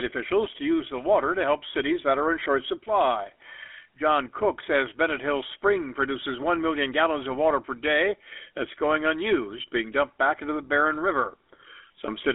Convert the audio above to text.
officials to use the water to help cities that are in short supply. John Cook says Bennett Hill Spring produces 1 million gallons of water per day that's going unused, being dumped back into the Barren River. Some cities